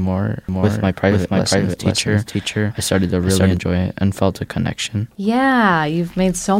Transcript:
more with my private lessons teacher, I started to really enjoy it and felt a connection. Yeah, you've made so